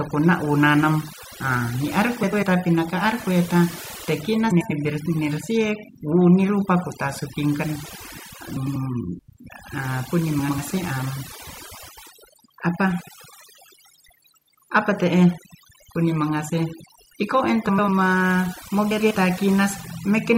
kona wo nanam niar koe tapikaar koe ta te kinas ne bersih mersie uni rupa kuta supingkan kuni mangase apa apate'e kuni mangase iko ento mogeta kinas mekeng